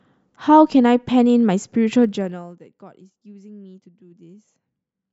how can I pen in my spiritual journal that God is using me to do this